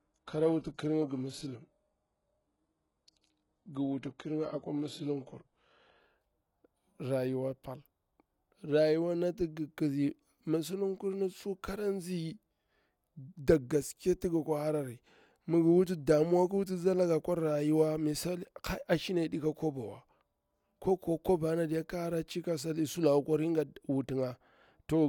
kara wuti nkin nga gimisilim, ngi wuti nkirnga akwa musu humkur, rayuwa pal, rayuwa nati ngi kisi musulum kur ni tsiwa, kara tsi da gaske ti ga kwa harari, mi ngi wuti damuwa ƙi wutitsi alanga rayuwa misali kai ashina yaɗi ka kwa bawa ko kuwa kwabana diya ki harachikas alli sulaka akwa dinga, wuti nga to